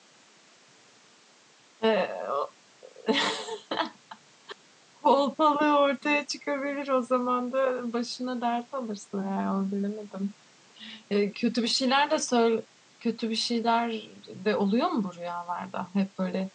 Ee, o- kolpalığı ortaya çıkabilir o zaman da başına dert alırsın yani onu bilemedim. Ee, kötü bir şeyler de söyle kötü bir şeyler de oluyor mu bu rüyalarda? Hep böyle